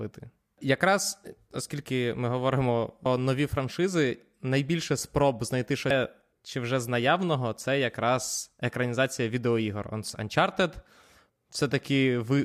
зловити. Якраз оскільки ми говоримо про нові франшизи, найбільше спроб знайти щось нове чи вже з наявного це якраз екранізація відеоігор On Sony's Uncharted. Все-таки ви,